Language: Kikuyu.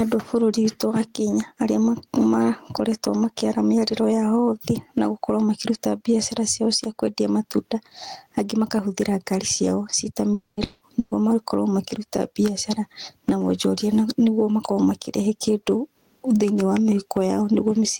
andũ a bũrũri witũ wa Kenya arĩa makoretwo makĩara mĩarĩro yao thĩ na gũkorwo makĩruta biacara ciao cia kwendia matunda. Angĩ makahũthĩra ngari ciao ciĩ ta mĩarĩro nĩguo makorwo makĩruta biacara, na wonjoria na nĩguo makorwo makĩrehe kĩndũ thĩiniĩ wa mĩhuko yao, nĩguo mĩciĩ